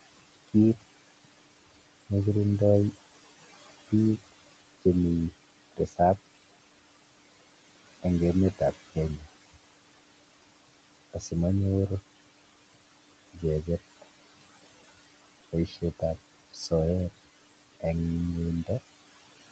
Kit nekirindoi biik chemi risap eng emetap Kenya asimanyor icheket boishetap soet eng mieindo